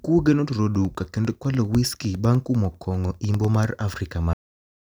Jokuoge noturo duka kenido kwalo whiskey banig kumo konigo imbo mar afrika